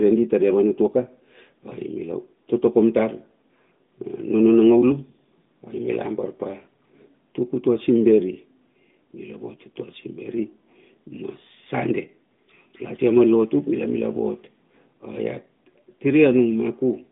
redi tar ia wan utuka. Ai mila totokom tar, nono na ngaulu, ai mila ambar pa tuk utua simberi. Mila vot atua simberi ma sande, la atia ma lotu mila vot. Ai atiri nung maku,